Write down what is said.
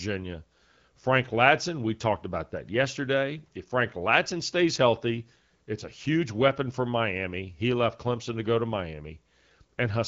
Virginia. Frank Ladson, we talked about that yesterday. If Frank Ladson stays healthy, it's a huge weapon for Miami. He left Clemson to go to Miami. And